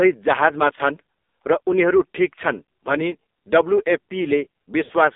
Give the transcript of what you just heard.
जहाजमा छन् र उनीहरू 'ठिक' छन् भनी डब्ल्युएफपीले विश्वास